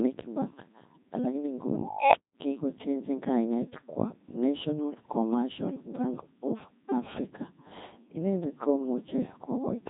Nic bank alaini nguni kikochenchen kainet kwo national commercial Bank of Africa inendet komeche kokoita